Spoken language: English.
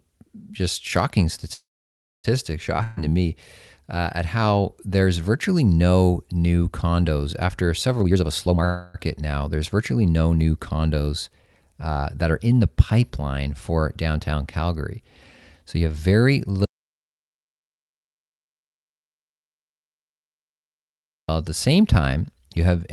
just shocking statistic, shocking to me, uh, at how there's virtually no new condos. After several years of a slow market now, there's virtually no new condos uh, that are in the pipeline for downtown Calgary. So you have very little while at the same time, you have